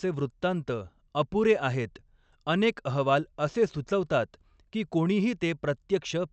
वृत्तान्त अपुरे आहेत, अनेक अहवाल असे सुचवतात की कोणीही ते प्रत्यक्ष